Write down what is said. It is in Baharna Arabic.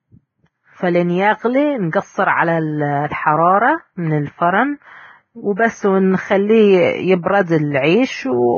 فلين يغلي نقصر على الحرارة من الفرن وبس نخليه يبرد العيش